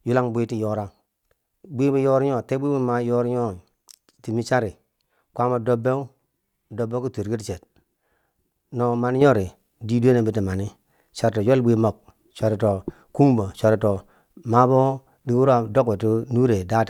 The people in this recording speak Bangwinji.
Ywelan bwiti yora, bwimi yoriyo tee bwi mwi ma yori nyo timi chari kwaama dobbo dobbo ki twet ket chet, no mani nyo ri, di dwene no bo mani, charito yel bwe mob charito kunbo charito mabo dige wuro a dokboti nure daten